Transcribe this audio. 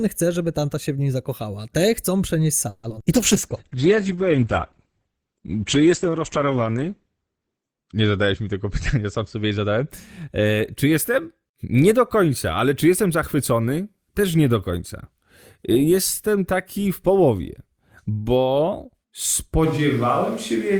chce, żeby tamta się w nim zakochała, te chcą przenieść salon. I to wszystko. Że ja ci powiem tak. Czy jestem rozczarowany? Nie zadajesz mi tego pytania, sam sobie je zadałem. E, czy jestem? Nie do końca, ale czy jestem zachwycony? Też nie do końca. E, jestem taki w połowie, bo spodziewałem się więcej,